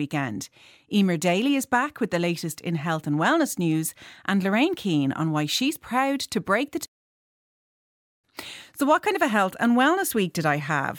weekend. Eimer Daly is back with the latest in health and wellness news and Lorraine Keane on why she's proud to break the So, what kind of a health and wellness week did I have?